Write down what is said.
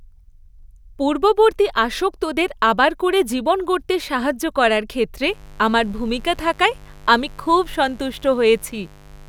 পূর্ববর্তী আসক্তদের আবার করে জীবন গড়তে সাহায্য করার ক্ষেত্রে আমার ভূমিকা থাকায় আমি খুব সন্তুষ্ট হয়েছি।